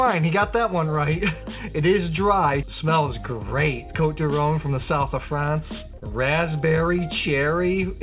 wine, he got that one right. It is dry, smells great. Cote du Rhone from the south of France. Raspberry, cherry,